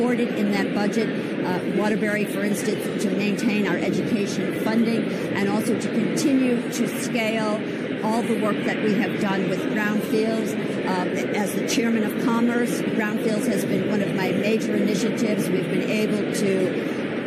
supported in that budget. Uh, Waterbury, for instance, to maintain our education funding and also to continue to scale all the work that we have done with Brownfields. Uh, as the chairman of Commerce, Brownfields has been one of my major initiatives. We've been able to